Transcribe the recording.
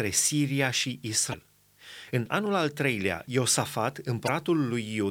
Siria și Israel. În anul al treilea, Iosafat, împăratul lui